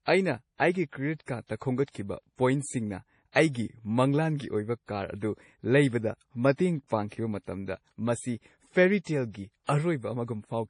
ꯑꯩꯅ ꯑꯩꯒꯤ ꯀ꯭ꯔꯦꯗꯤꯠ ꯀꯥꯔꯗꯇ ꯈꯣꯝꯒꯠꯈꯤꯕ ꯄꯣꯏꯟꯠꯁꯤꯡꯅ ꯑꯩꯒꯤ ꯃꯪꯂꯥꯟꯒꯤ ꯑꯣꯏꯕ ꯀꯥꯔ ꯑꯗꯨ ꯂꯩꯕꯗ ꯃꯇꯦꯡ ꯄꯥꯡꯈꯤꯕ ꯃꯇꯝꯗ ꯃꯁꯤ ꯐꯦꯔꯤꯇꯦꯜꯒꯤ ꯑꯔꯣꯏꯕ ꯑꯃꯒꯨꯝ ꯐꯥꯎꯈꯤ꯫